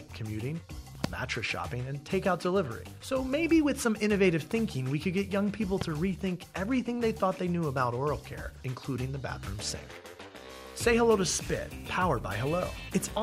like commuting, mattress shopping, and takeout delivery. So maybe with some innovative thinking, we could get young people to rethink everything they thought they knew about oral care, including the bathroom sink. Say hello to Spyt, powered by Hello. It's